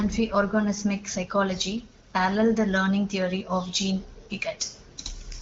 organismic psychology paralleled the learning theory of Jean Piaget.